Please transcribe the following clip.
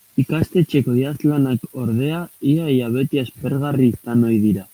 Ikastetxeko idazlanak, ordea, ia-ia beti aspergarri izan ohi dira.